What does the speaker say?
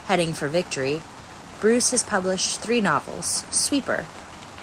"Heading for Victory", Bruce has published three novels, "Sweeper!